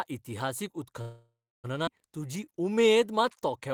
इतिहासीक उत्खननांतली तुजी उमेद मात